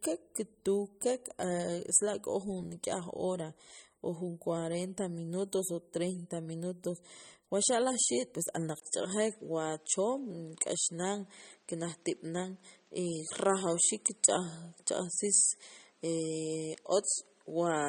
kitukeke es la' k'o nik'yaj hora o cuarenta minutos o treinta minutos wa xa' laj xiit' alnaq kich'aq'ajek wa choom k'ax nan kinajtib' nan y rajawxiik kich'aj kich'ak'jsis otz wa